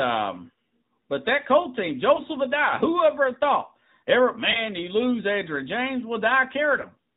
um, but that cold team, Joseph Addai. die. Whoever thought, ever man you lose, Edgerrin James will die. Carried him,